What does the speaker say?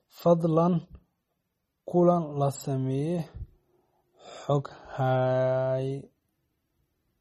fadlan kulan la samee xoghaygayga